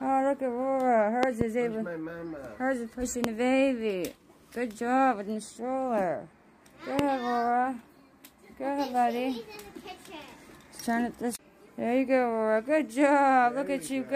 Oh, look at Aurora. Hers is able. Hers is pushing the baby. Good job with the stroller. Go ahead, Aurora. Go ahead, buddy. Turn it this. There you go, Aurora. Good job. There look at you